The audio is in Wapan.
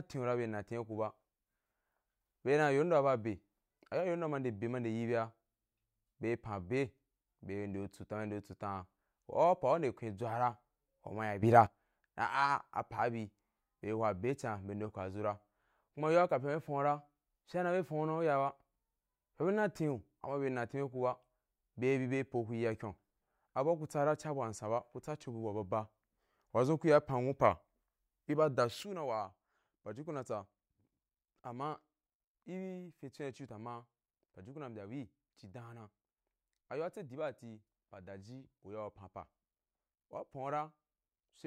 naten’a gu ra, bye naten’a gu ba, bye dan a yon do wa ba be, a yo a ayondo à nde be nde yi bye ‘a byeri panbe bye nde ku tsu tan, bye nde ku tsu tan. Au pa u nde kwin dʒwa ra uma ya bira ma dan a. a apa’a bi, bye hwa be īn ci ya bye nde gwa dʒu ra, kuma kafia bye fa u ra fye dan bye fan ‘u ku ya na ba, fye’a bye naten’u, amma be naten’a gu ba. Bye bî bye po gu, gu ya kyon’a a bu ku tsara, ci’a bu wa ba ba. Wadʒun ku ri ya pan anwu pa ku yi ba da wa suna wa pajukun na tsa amma gi fin tswen a i ci’o ta ma pajukun na mbya buí ci dan na. A ba tse di ba da ti, a pa da ji, u ya pan pa, u yau pan u ra, fye